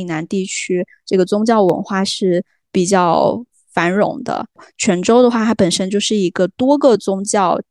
南地区，这个宗教文化是比较繁荣的。泉州的话，它本身就是一个多个宗教